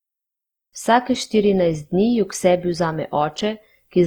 Vsake štirinajst dni ju k sebi vzame oče, ki